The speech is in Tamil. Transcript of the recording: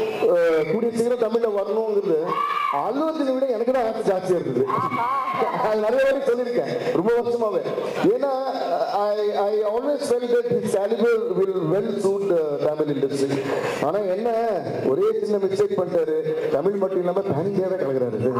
கூடிய சீக்கிரம் தமிழ்ல வரணுங்கிறது அலுவலகத்தை விட எனக்கு தான் ஆசை ஜாஸ்தியா இருந்தது அது நிறைய பேர் சொல்லியிருக்கேன் ரொம்ப வருஷமாவே ஏன்னா I I always felt that this album will well suit Tamil industry ஆனா என்ன ஒரே சின்ன மிஸ்டேக் பண்ணிட்டாரு தமிழ் மட்டும் இல்லாம பேன் இந்தியாவே கலக்குறாரு